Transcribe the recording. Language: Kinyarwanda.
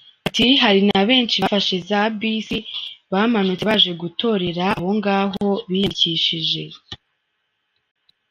Ati “Hari na benshi bafashe za bisi bamanutse baje gutorera aho ngaho biyandikishije.